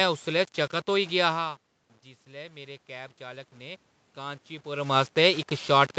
उसलै चकत होई गेआ हा जिसलै मेरे कैब चालक ने कांचीपुरम आस्तै इक शार्टकट